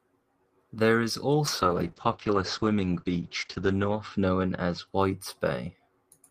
There is also a popular swimming beach to the north known as Whites Bay.